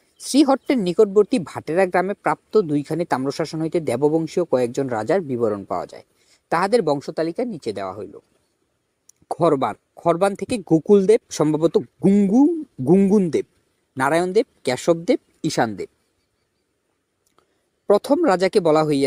শ্রীহট্টের নিকটবর্তী ভাটেরা গ্রামে প্রাপ্ত দুইখানি তাম্রশাসন হইতে দেববংশীয় কয়েকজন রাজার বিবরণ পাওয়া যায় তাহাদের বংশতালিকা নিচে দেওয়া হইল খরবান খরবান থেকে গোকুলদেব সম্ভবত গুঙ্গু গুঙ্গুনদেব নারায়ণদেব কেশবদেব ঈশানদেব প্রথম রাজাকে বলা